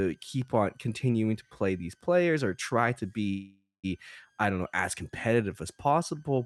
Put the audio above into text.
to keep on continuing to play these players or try to be, I don't know, as competitive as possible.